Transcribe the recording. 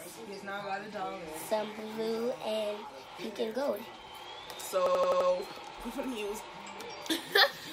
some blue and pink and gold. So, we're going to use